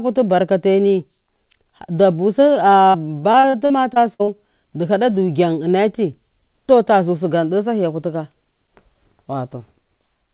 kuti barka ta je delim fisim tanu wa bana sakuti barkatai faha da yama inna bana da sa to duhada du gyam to da zusu gam de sahiya kutuka